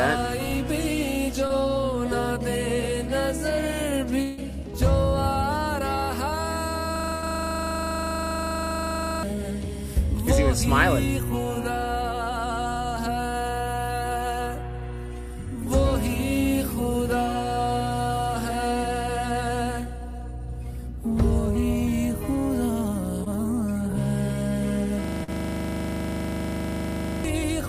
that. it. He's even smiling.